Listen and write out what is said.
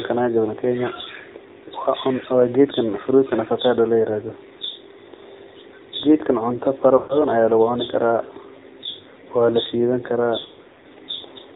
geedkan ovacado kadaho waa la shiidan karaa